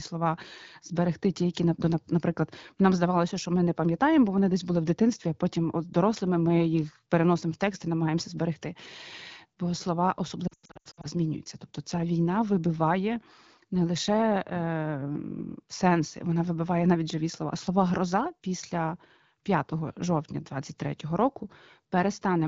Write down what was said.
слова зберегти, ті, які наприклад, нам здавалося, що ми не пам'ятаємо, бо вони десь були в дитинстві, а потім от дорослими ми їх переносимо в текст і намагаємося зберегти. Бо слова, особливо зараз, слова змінюються. Тобто ця війна вибиває. Не лише е, сенси, вона вибиває навіть живі слова. Слова гроза після 5 жовтня 23-го року перестане